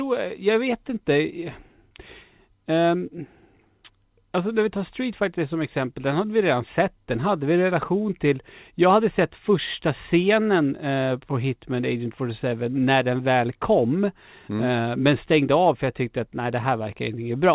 tror, jag vet inte. Um Alltså när vi tar Street Fighter som exempel, den hade vi redan sett, den hade vi relation till. Jag hade sett första scenen eh, på Hitman Agent 47 när den väl kom, mm. eh, men stängde av för jag tyckte att nej, det här verkar inte bra.